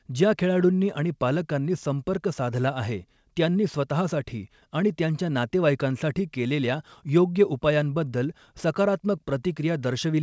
ज्या खेळाडूंनी आणि पालकांनी संपर्क साधला आहे त्यांनी स्वतःसाठी आणि त्यांच्या नातेवाईकांसाठी केलेल्या योग्य उपायांबद्दल सकारात्मक प्रतिक्रिया दर्शविली